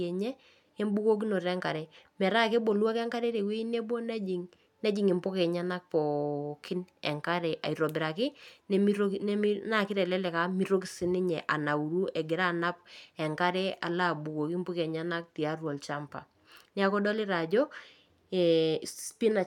enye embukokinoto enkare, metaa kebolu ake enkare tewoji nebo nejing imbuka enyanak pookin enkare aitobiiraki naa kitelelek amu mitoki sininye anauro egira anap enkare egira alo abukoki imbuka enyanak tiatua olchamba. Neeku idolita ajo spinach